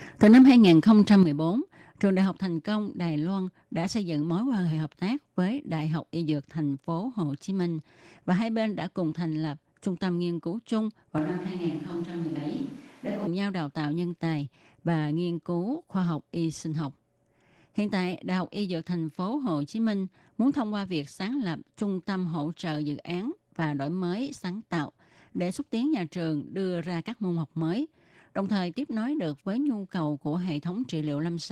Từ năm 2014, Trường Đại học Thành Công Đài Loan đã xây dựng mối quan hệ hợp tác với Đại học Y Dược Thành phố Hồ Chí Minh và hai bên đã cùng thành lập Trung tâm Nghiên cứu chung vào năm 2017 để cùng nhau đào tạo nhân tài và nghiên cứu khoa học y sinh học. Hiện tại, Đại học Y Dược Thành phố Hồ Chí Minh muốn thông qua việc sáng lập Trung tâm hỗ trợ dự án và đổi mới sáng tạo để xúc tiến nhà trường đưa ra các môn học mới – đồng thời tiếp nối được với nhu cầu của hệ thống trị liệu lâm